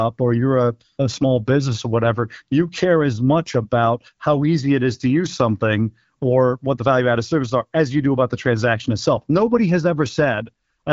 or you're a, a small business or whatever, you care as much about how easy it is to use something or what the value added services are as you do about the transaction itself. Nobody has ever said, I